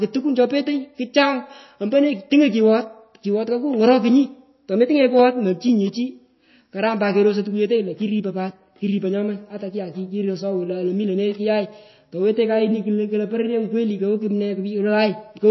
akutukun chopetoi kuchang ompone tungonyi kighot, kighot koku ngorokunyi, tometungonyinge kighot mechini nye chii karam pat kerosoi kor tukuchetechu ko keropoi pat keropoi nyoman ata kuyai kirosoi wolai lo mil lone kiyai towetenyi kayi kule porokyengu kweli kowo kumne wolai kowo